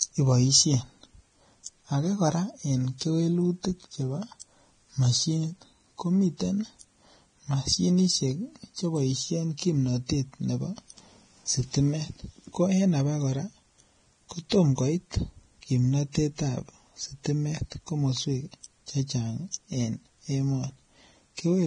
iboisien ake kora en kewelutik chebo mashinit ko miten mashinisiek Che keboisien kimnatet nebo sitimet ko en abakora ko tom kimnatet ab sitimet komoswek en emoni